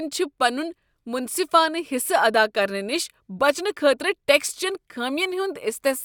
چھِ پنن منصفانہٕ حصہٕ ادا کرنہٕ نشہ بچنہٕ خٲطرٕ ٹیکس چین خامین ہند استحصال